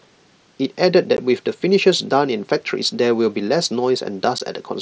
IT added that with the finishes done in factories there will be less noise and dust at the